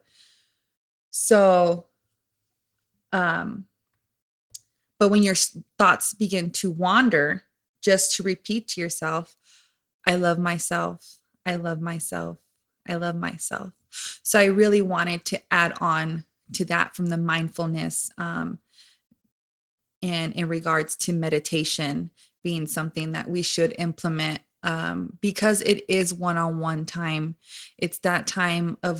so um but when your thoughts begin to wander just to repeat to yourself i love myself i love myself i love myself so i really wanted to add on to that from the mindfulness um and in regards to meditation being something that we should implement um, because it is one-on-one time it's that time of